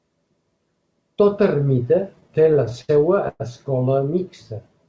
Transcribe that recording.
Tota ermita té la seua escola mixta.